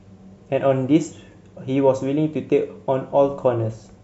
and on this he was willing to take on all corners